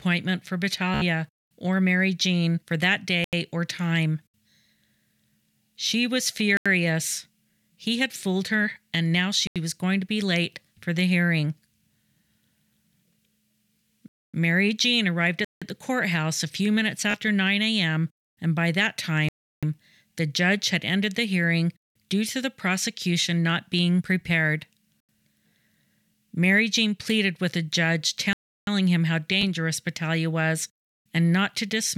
appointment for Battaglia or Mary Jean for that day or time. She was furious. He had fooled her, and now she was going to be late for the hearing. Mary Jean arrived at the courthouse a few minutes after 9 a.m., and by that time, the judge had ended the hearing due to the prosecution not being prepared. Mary Jean pleaded with the judge, telling him how dangerous Battaglia was and not to dismiss